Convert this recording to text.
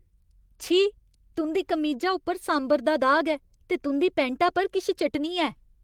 छी, तुं'दी कमीजा उप्पर सांभर दा दाग ऐ ते तुं'दी पैंटा पर किश चटनी ऐ।